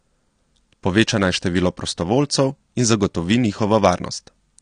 Poveča naj število prostovoljcev in zagotovi njihovo varnost.